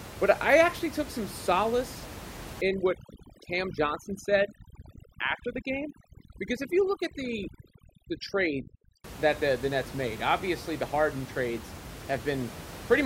But I actually took some solace in what Cam Johnson said after the game because if you look at the the trades that the, the Nets made, obviously the Harden trades have been pretty